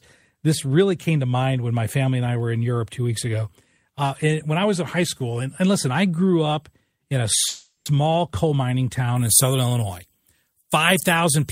this really came to mind when my family and I were in Europe two weeks ago. Uh, when I was in high school, and, and listen, I grew up in a small coal mining town in southern Illinois, 5,000 people in the town.